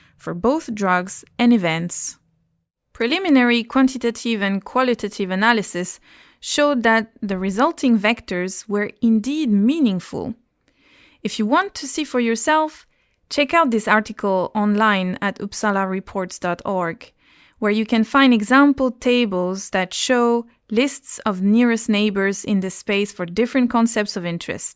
for both drugs and events. Preliminary quantitative and qualitative analysis showed that the resulting vectors were indeed meaningful. If you want to see for yourself, check out this article online at uppsalareports.org, where you can find example tables that show lists of nearest neighbors in the space for different concepts of interest.